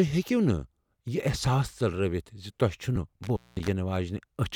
ہیکو نہٕ یہِ احساس ژلرٲوِتھ زِ تۄہہِ چھِ نہٕ یِنہٕ واجینہِ اچھِ